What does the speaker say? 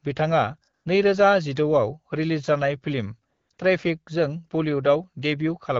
बिथाङा 2016 आव रिलिज जानाय फिल्म 'ट्रैफिक' जों बलिउदाव देब्यु